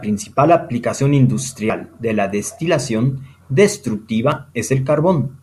principal aplicación industrial de la destilación destructiva es el carbón.